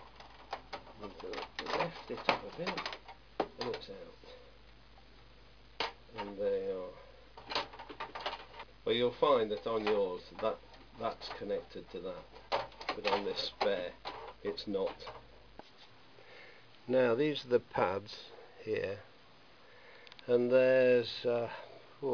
Need to lift it up a bit and it's out. And there you are. Well you'll find that on yours that that's connected to that but on this spare it's not. Now these are the pads here and there's uh,